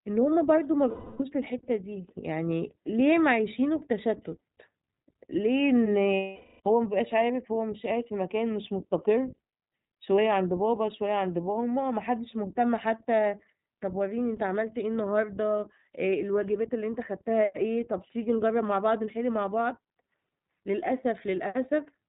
ان هم برضو ما بيبصوش للحته دي يعني ليه معيشينه في تشتت ليه ان هو مبقاش عارف هو مش قاعد في مكان مش مستقر شوية عند بابا شوية عند ماما محدش مهتم حتى طب وريني انت عملت ايه النهاردة إيه الواجبات اللي انت خدتها ايه طب تيجي نجرب مع بعض نحل مع بعض للأسف للأسف